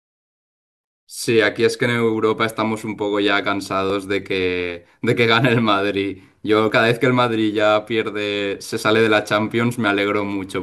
Sí, aquí es que en Europa estamos un poco ya cansados de que, de que gane el Madrid. Yo cada vez que el Madrid ya pierde, se sale de la Champions, me alegro mucho